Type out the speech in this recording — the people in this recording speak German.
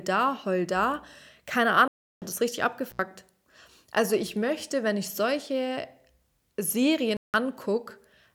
da, heul da. Keine Ahnung, hat das richtig abgefuckt. Also ich möchte, wenn ich solche Serien angucke,